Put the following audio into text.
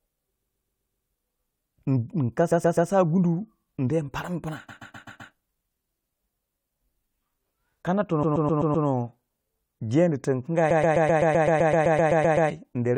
yin yin kasa gundu yin deh yin par man pina kana tono jeni tin nkin gai